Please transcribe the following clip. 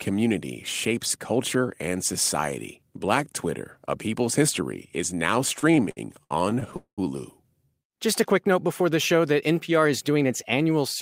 community shapes culture and society. Black Twitter, A People's History is now streaming on Hulu. Just a quick note before the show that NPR is doing its annual